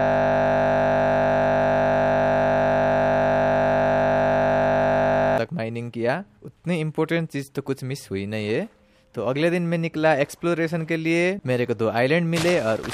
तक माइनिंग किया उतनी इम्पोर्टेंट चीज़ तो कुछ मिस हुई नहीं है तो अगले दिन मैं निकला एक्सप्लोरेशन के लिए मेरे को दो आइलैंड मिले और